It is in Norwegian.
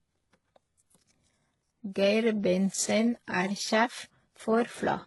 Geir Bentzen er sjef for FLA.